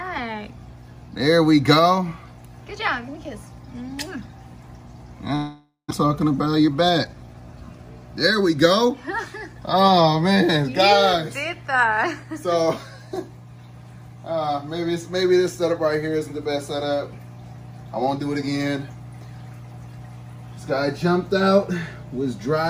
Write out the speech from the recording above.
back. There we go. Good job. Give me a kiss. That's talking about. You're back. There we go. oh, man, guys. You did that. so, uh, maybe, maybe this setup right here isn't the best setup. I won't do it again. This guy jumped out was dried